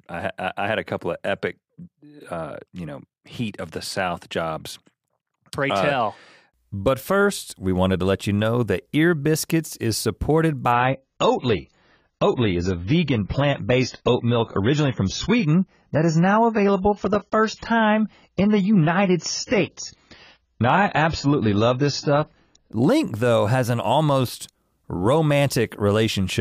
I I, I had a couple of epic, uh, you know, heat of the South jobs. Pray uh, tell. but first, we wanted to let you know that Ear Biscuits is supported by Oatly. Oatly is a vegan plant based oat milk originally from Sweden that is now available for the first time in the United States. Now, I absolutely love this stuff. Link, though, has an almost romantic relationship